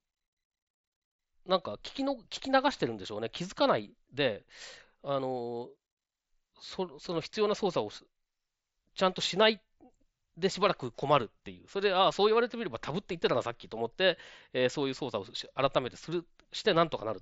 なんか聞きの、聞き流してるんでしょうね。気づかないで、あの、そその必要な操作をちゃんとしないでしばらく困るっていう。それで、ああ、そう言われてみればタブって言ってたな、さっきと思って、えー、そういう操作を改めてする、してなんとかなるっ